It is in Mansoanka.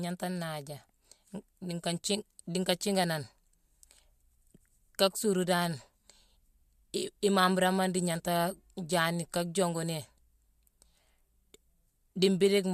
ngnanta nhaajé diinka-njii-diinka jiinganane. Ka suuru dan i-imamburama nruu gnanta jaani, kaa jonguni, dii mbiidickma